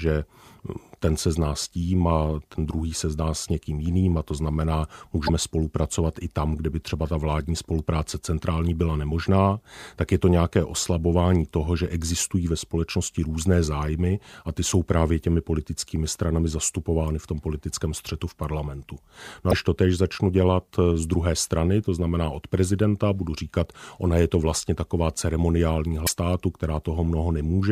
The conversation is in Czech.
že ten se zná s tím a ten druhý se zná s někým jiným a to znamená, můžeme spolupracovat i tam, kde by třeba ta vládní spolupráce centrální byla nemožná, tak je to nějaké oslabování toho, že existují ve společnosti různé zájmy a ty jsou právě těmi politickými stranami zastupovány v tom politickém střetu v parlamentu. No když to tež začnu dělat z druhé strany, to znamená od prezidenta, budu říkat, ona je to vlastně taková ceremoniální hlava státu, která toho mnoho nemůže,